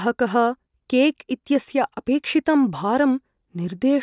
ग्राहकः केक् इत्यस्य अपेक्षितं भारम् निर्देष्टुं